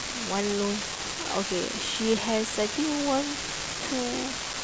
one loan okay she has I think one two